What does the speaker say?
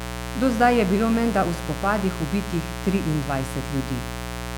Do zdaj je bilo menda v spopadih ubitih triindvajset ljudi.